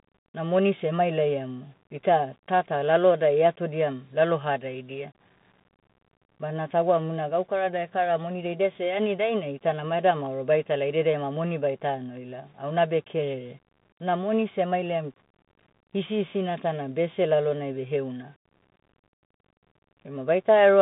Na moni seh emailaiamu, ita tata lalodai eatodiam, lalohadaidia. Bana tagwaum una gaukarada ekara monidia idia seh eani dainai itana maeda maoro baitala idediai ma moni baita noi lao, ah una beh kerere. Na moni seh emailaiam, hisihisina ta na bese lalonai beh heuna. Ema baita eroam